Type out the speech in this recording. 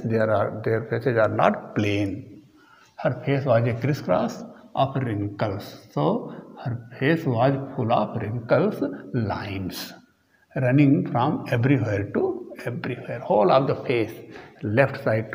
there are their faces are not plain her face was a crisscross of wrinkles so her face was full of wrinkles lines running from everywhere to everywhere, whole of the face, left side to